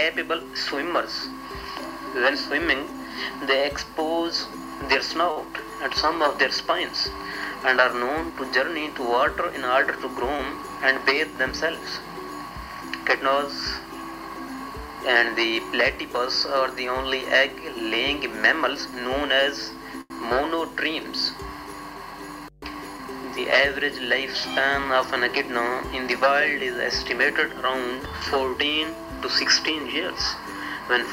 capable swimmers. When swimming, they expose their snout and some of their spines and are known to journey to water in order to groom and bathe themselves. Catnalls and the platypus are the only egg-laying mammals known as monotremes. The average lifespan of an echidna in the wild is estimated around 14 to 16 years. When